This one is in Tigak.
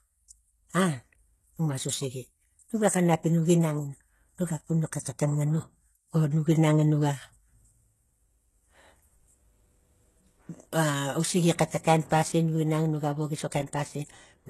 a nuk mas usigi nuk vexa nap nuk inang nuga punaxi xeta nganu o nuk inang e nuga a usigi xeta kain pasin ginang